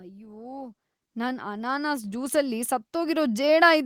ಅಯ್ಯೂ! ನನ್ ಅನಾನಸ್ ಜ್ಯೂಸಲ್ಲಿ ಸತ್ತೋಗಿರೋ ಜೇಡ